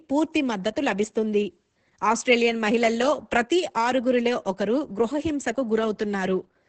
పూర్తి మద్దతు లభిస్తుంది ఆస్ట్రేలియన్ మహిళల్లో ప్రతి ఆరుగురిలో ఒకరు గృహహింసకు గురవుతున్నారు